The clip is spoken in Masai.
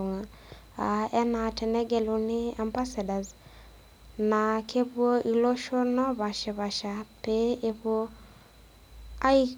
aa enaa tenegeluni ambassadors naa kepuo iloshon opashapasha pee epuo